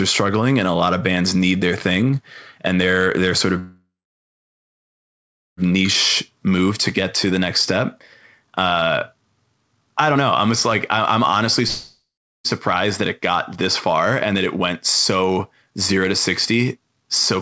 are struggling and a lot of bands need their thing and their their sort of niche move to get to the next step. Uh, I don't know. I'm just like I, am honestly surprised that it got this far and that it went so zero to sixty so